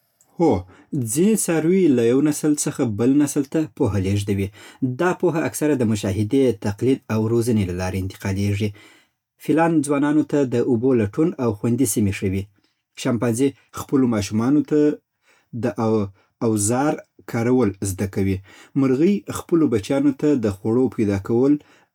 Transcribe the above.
هو، ځینې څاروي له یو نسل څخه بل نسل ته پوهه لېږدوي. دا پوهه اکثره د مشاهدې، تقلید او روزنې له لارې انتقالېږي. فیلان ځوانانو ته د اوبو لټون او خوندي سیمې ښوي. شامپانزي خپلو ماشومانو ته د اوزار کارول زده کوي. مرغۍ خپلو بچیانو ته د خوړو پیدا کول